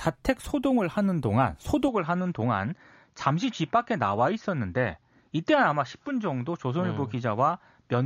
자택 소독을 하는 동안 소독을 하는 동안 잠시 집 밖에 나와 있었는데 이때 아마 10분 정도 조선일보 음. 기자와